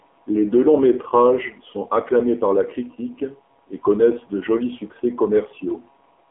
Les deux longs-métrages sont acclamés par la critique et connaissent de jolis succès commerciaux.